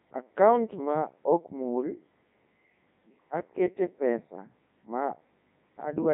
Account ma okmul, akete pesa ma adwa